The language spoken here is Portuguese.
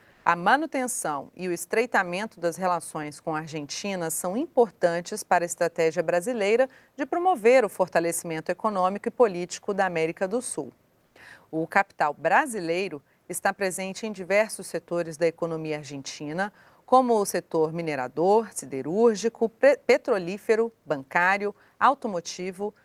A manutenção e o estreitamento das relações com a Argentina são importantes para a estratégia brasileira de promover o fortalecimento econômico e político da América do Sul. O capital brasileiro está presente em diversos setores da economia argentina, como o setor minerador, siderúrgico, petrolífero, bancário, automotivo,